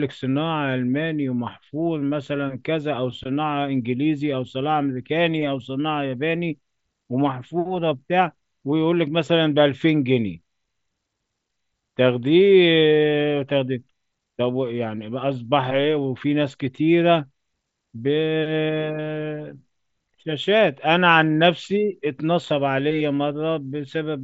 لك صناعة ألماني ومحفور مثلا كذا أو صناعة إنجليزي أو صناعة أمريكاني أو صناعة ياباني ومحفورة بتاع ويقول لك مثلا ب 2000 جنيه تاخديه تاخديه طب يعني بقى أصبح إيه وفي ناس كتيرة ب شاشات انا عن نفسي اتنصب عليا مره بسبب